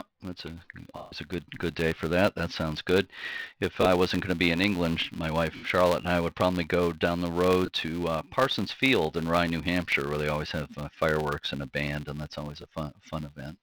that's a, always a good good day for that. That sounds good. If I wasn't going to be in England, my wife Charlotte and I would probably go down the road to uh, Parsons Field in Rye, New Hampshire, where they always have uh, fireworks and a band, and that's always a fun fun event.